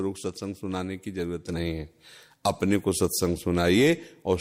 को सत्संग सुनाने की जरूरत नहीं है अपने को सत्संग सुनाइए और